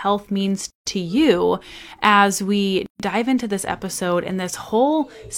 health means to you as we dive into this episode and this whole